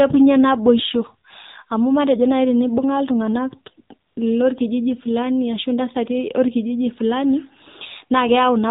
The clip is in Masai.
keilepunye naibosho amu matejo nai teneibung'a iltunganak lolkijiji fulani ashu intasati olkijiji fulani naa keyau